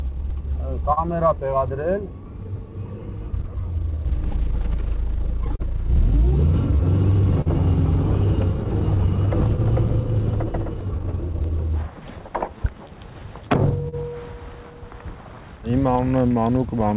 կամերա տեղադրել Իմ անունը Մանուկ